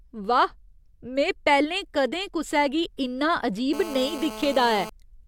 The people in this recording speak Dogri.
वाह् ! में पैह्‌लें कदें कुसै गी इन्ना अजीब नेईं दिक्खे दा ऐ!